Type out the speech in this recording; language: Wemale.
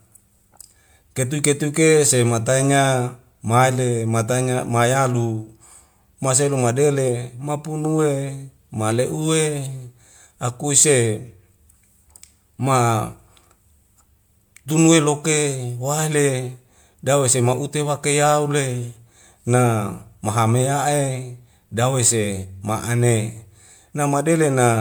ketui ketuk ke semai tainya maele matanya mayalu maselo madele mapunue male'uwe akuise ma tunue loke waele dawese ma'ute wake yaule na mahamea'e dawese ma'ane namadele na